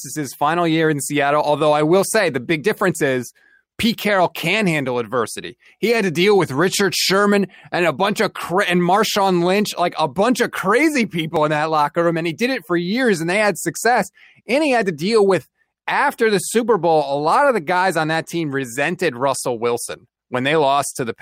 is his final year in Seattle, although I will say the big difference is Pete Carroll can handle adversity. He had to deal with Richard Sherman and a bunch of cra- and Marshawn Lynch, like a bunch of crazy people in that locker room, and he did it for years, and they had success. And he had to deal with after the Super Bowl, a lot of the guys on that team resented Russell Wilson when they lost to the